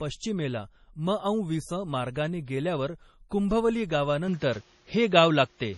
पश्चिमेला मऔविसं मार्गाने गेल्यावर कुंभवली गावानंतर हे गाव लागते.